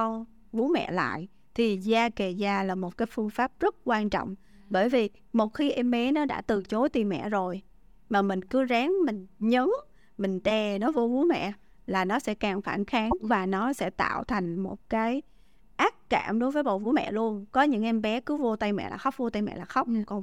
con bú mẹ lại thì da kề da là một cái phương pháp rất quan trọng bởi vì một khi em bé nó đã từ chối tìm mẹ rồi mà mình cứ ráng mình nhấn mình đè nó vô bố mẹ là nó sẽ càng phản kháng và nó sẽ tạo thành một cái ác cảm đối với bầu bố mẹ luôn có những em bé cứ vô tay mẹ là khóc vô tay mẹ là khóc yeah. Ừ. còn